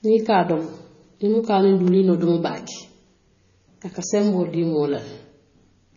niŋ i ka a domo, i buka aniŋ diwiliinoo domo baake, a ka senboo dii moo la le,